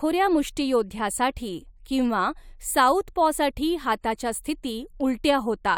मुष्टियोद्ध्यासाठी किंवा साउथपॉसाठी हाताच्या स्थिती उलट्या होतात.